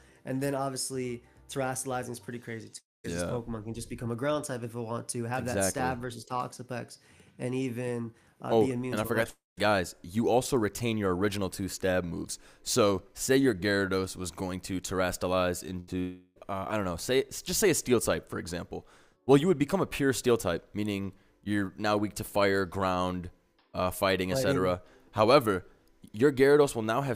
and then obviously Terrastalizing is pretty crazy too yeah. this Pokemon can just become a ground type if it want to have exactly. that stab versus Toxapex and even uh, oh, And I forgot electric. guys, you also retain your original two stab moves. So, say your Gyarados was going to Terrastalize into, uh, I don't know, say just say a Steel type, for example. Well, you would become a pure Steel type, meaning you're now weak to fire, ground, uh, fighting, etc. However, your Gyarados will now have